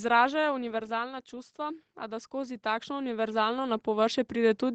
izražajo univerzalna čustva, a da skozi takšno univerzalno na površje pride tudi